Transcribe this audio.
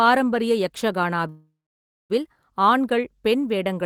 பாரம்பரிய யக்ஷகானாவில் ஆண்கள் பெண் வேடங்களில்